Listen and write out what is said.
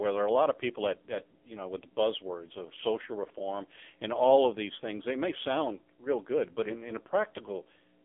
where there are a lot of people that that you know with the buzzwords of social reform and all of these things. They may sound real good, but in, in a practical